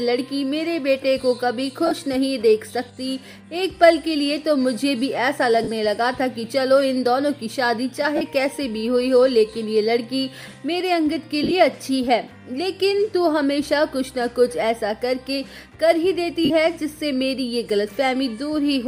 लड़की मेरे बेटे को कभी खुश नहीं देख सकती एक पल के लिए लिए तो मुझे भी ऐसा लगने लगा था कि चलो इन दोनों की शादी चाहे कैसे भी हुई हो लेकिन ये लड़की मेरे अंगत के लिए अच्छी है लेकिन तो हमेशा कुछ ना कुछ ऐसा करके कर ही देती है जिससे मेरी ये गलत फहमी दूर ही